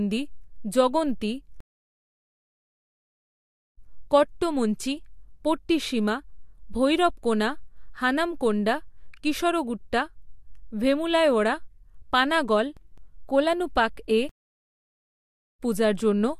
যগন্তি, কট্টমঞ্চি, পট্টিসীমা, ভৈরবকোনা, হানমকোন্ডা, কীসরগুট্টা, ভেমুলাওয়াড়া, পানাগল, কোলানুপাকে পূজার জন্য